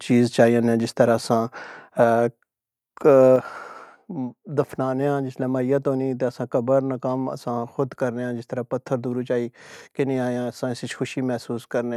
چیز چائی آننے آں، جس طراں اسساں دفنانیاں جس نی میت ہونی تے اسساں قبر دا کم اسساں خود کرنیاں جس طراں پتھر چائی کینی آیاں اسساں اس وچ خوشی محسوس کرنے